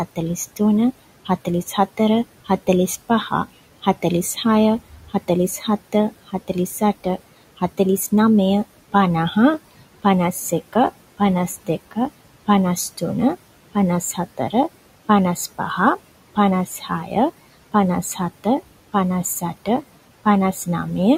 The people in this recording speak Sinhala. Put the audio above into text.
හතළිස් තුන හතළිස් හතර හතළිස් පහ හතළිස් හය හතළිස් හත හතළිස් අට හතළිස් නවය පනහ පනස් එක පනස් දෙක පනස් තුන පනස් හතර පනස් පහ පනස් හය පනස් හත පනස් අට පනස් නවය